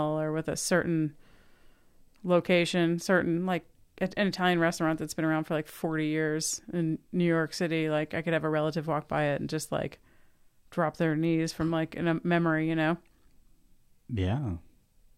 or with a certain location, certain like an Italian restaurant that's been around for like 40 years in New York City. Like I could have a relative walk by it and just like drop their knees from like in a memory, you know? Yeah.